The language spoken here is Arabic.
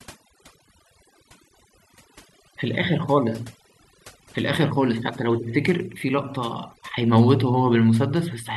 في الاخر خالص في الاخر خالص حتى لو تفتكر في لقطه هيموته هو بالمسدس بس